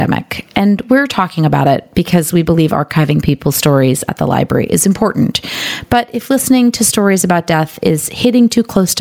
pandemic. And we're talking about it because we believe archiving people's stories at the library is important. But if listening to stories about death is hitting too close to